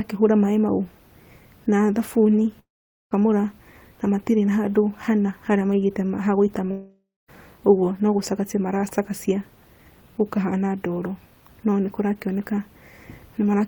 marakĩhũra maĩ mau na thabuni magakamũra na matirĩ na handũ hana harĩa maigĩte ha gũita ũguo no gũcagacia maracagacia gũkahana ndoro, no nĩ kũrakĩoneka nĩ